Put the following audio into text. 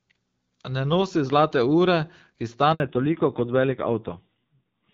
Ne nosi zlate ure, ki stane toliko kot velik avto.